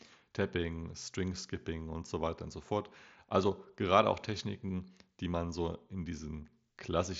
Tapping, String Skipping und so weiter und so fort. Also gerade auch Techniken, die man so in diesen klassischen